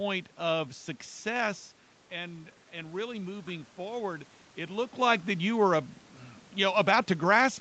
of success and and really moving forward, it looked like that you were a you know about to grasp